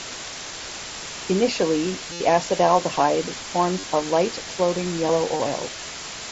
Initially, the acetaldehyde forms a light floating yellow oil.